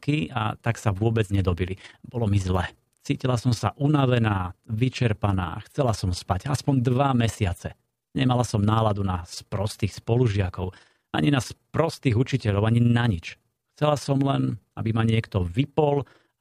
a tak sa vôbec nedobili. Bolo mi zle. Cítila som sa unavená, vyčerpaná, chcela som spať aspoň dva mesiace. Nemala som náladu na sprostých spolužiakov, ani na sprostých učiteľov, ani na nič. Chcela som len aby ma niekto vypol